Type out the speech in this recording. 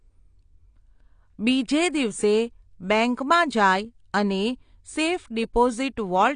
બીજે દિવસે, બૅન્કમાં જાય, અને, સેફ ડિપોઝિટ